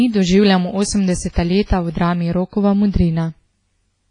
doživljamo osemdeseta leta v drami Rokova modrina.